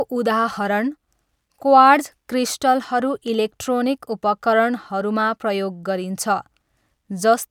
उदाहरण क्वार्ट्ज क्रिस्टलहरू इलेक्ट्रोनिक उपकरणहरूमा प्रयोग गरिन्छ जस्तै